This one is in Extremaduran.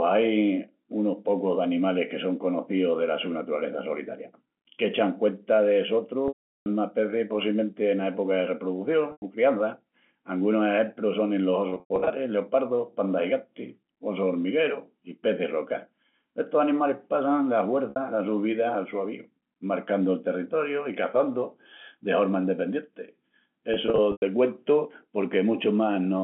ain unus pocus d'animalis que son conocíus dela su naturaleza solitaria, qu'echan cuenta de sotrus mesma aspeci, possimenti ena epoca de reprodución o criança. Angunus exemprus sonin los ossus polaris, leopardus, pandas gigantis, ossus ormiguerus, i pecis roca. Estus animalis passan la huerça las sus vidas al su avíu, marcandu'l territoriu i caçandu de horma endependienti. Essu te cuentu porque muchu más